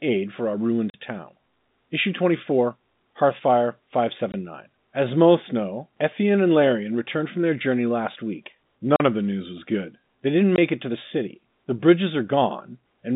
aid for our ruined town. Issue 24, Hearthfire 579. As most know, Ethian and Larian returned from their journey last week. None of the news was good. They didn't make it to the city. The bridges are gone, and